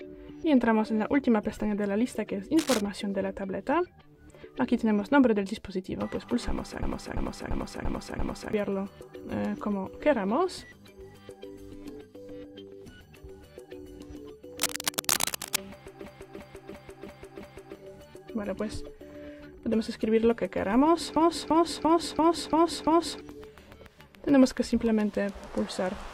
y entramos en la última pestaña de la lista que es información de la tableta. Aquí tenemos nombre del dispositivo, pues pulsamos aquí cambiarlo eh, como queramos. Bueno pues podemos escribir lo que queramos tenemos que simplemente pulsar